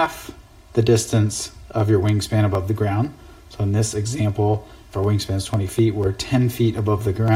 half the distance of your wingspan above the ground, so in this example, if our wingspan is 20 feet, we're 10 feet above the